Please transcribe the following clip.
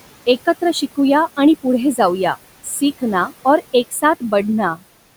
एकत्र शिकूया आणि पुढे जाऊया, सीखना और एकसाथ बढ़ना